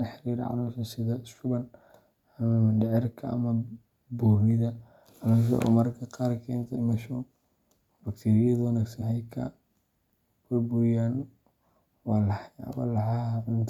la xiriira caloosha sida shuban, xanuunka mindhicirka, ama buurnida caloosha oo mararka qaar keenta dhimasho. Bakteeriyada wanaagsan waxay kala burburiyaan walxaha cuntada